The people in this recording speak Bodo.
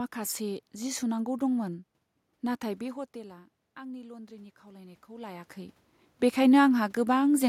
माखासे जि सुनांगौ दंमोन, नाथाय बे ह'टेला आंनि ल'न्ड्रिनि खावलायनायखौ लायाखै, बेखायनो आंहा गोबां